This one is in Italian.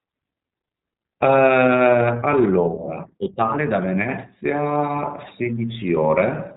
Eh, allora, totale da Venezia 16 ore,